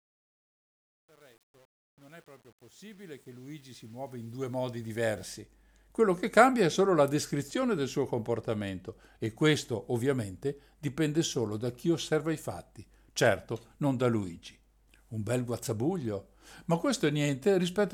chi no. Del resto, non è proprio possibile che Luigi si muova in due modi diversi. Quello che cambia è solo la descrizione del suo comportamento e questo, ovviamente, dipende solo da chi osserva i fatti, certo non da Luigi. Un bel guazzabuglio, ma questo è niente rispetto